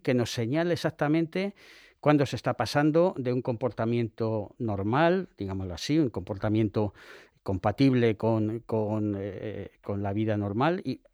que nos señale exactamente cuando se está pasando de un comportamiento normal, digámoslo así, un comportamiento compatible con, con, eh, la vida normal y,